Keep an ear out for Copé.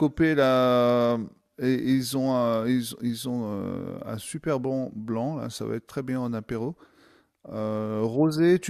Copé là et ils ont un, ils, ils ont euh, un super bon blanc là, ça va être très bien en apéro. Euh, rosé, tu